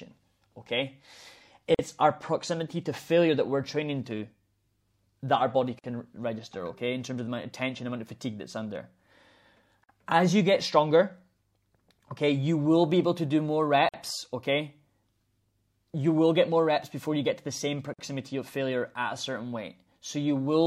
Okay? It's our proximity to failure that we're training to that our body can register, okay, in terms of the amount of tension, the amount of fatigue that's under. As you get stronger, okay, you will be able to do more reps, okay? You will get more reps before you get to the same proximity of failure at a certain weight. So you will